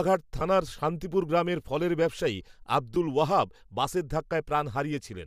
কোলাঘাট, থানার শান্তিপুর গ্রামের, ফলের ব্যবসায়ী, আবদুল, ওয়াহাব, বাসের ধাক্কায় প্রাণ হারিয়েছিলেন